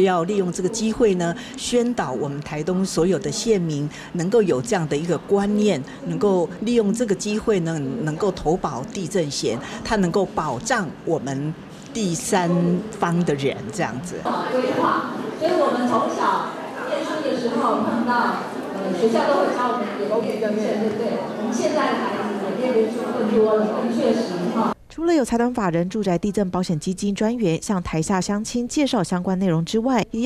要利用这个机会呢，宣导我们台东所有的县民能够有这样的一个观念，能够利用这个机会呢，能够投保地震险，它能够保障我们第三方的人这样子。规划，所以我们从小念书的时候碰到。学校都会教我们一些，对对对，我们现在的孩子也变得触更多了，更确实哈。除了有财团法人住宅地震保险基金专员向台下乡亲介绍相关内容之外，也